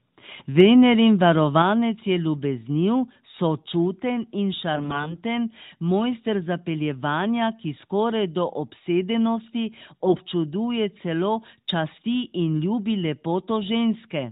Venerin varovanec je ljubezniv, sočuten in šarmanten, mojster zapeljevanja, ki skoraj do obsedenosti občuduje, celo časti in ljubi lepoto ženske.